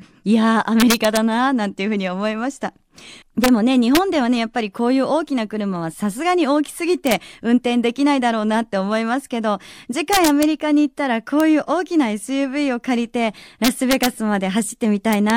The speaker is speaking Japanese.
いやーアメリカだなーなんていうふうに思いました。でもね日本ではねやっぱりこういう大きな車はさすがに大きすぎて運転できないだろうなって思いますけど次回アメリカに行ったらこういう大きな SUV を借りてラスベガスまで走ってみたいな